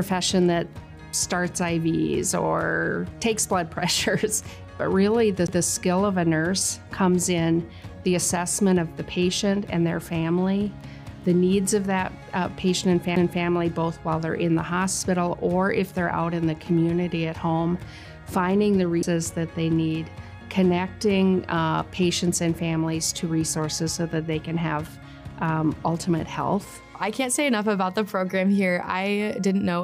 profession that starts IVs or takes blood pressures, but really the skill of a nurse comes in the assessment of the patient and their family, the needs of that uh, patient and family, both while they're in the hospital or if they're out in the community at home finding the resources that they need, connecting uh, patients and families to resources so that they can have um, Ultimate Health. I can't say enough about the program here. I didn't know